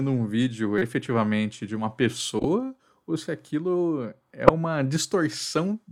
um vídeo efetivamente de uma pessoa se aquilo é uma distorção